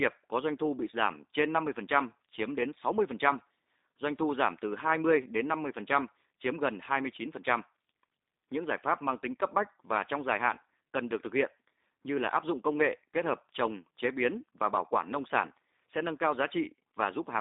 nghiệp có doanh thu bị giảm trên 50% chiếm đến 60%, doanh thu giảm từ 20 đến 50% chiếm gần 29%. Những giải pháp mang tính cấp bách và trong dài hạn cần được thực hiện như là áp dụng công nghệ kết hợp trồng, chế biến và bảo quản nông sản sẽ nâng cao giá trị và giúp hàng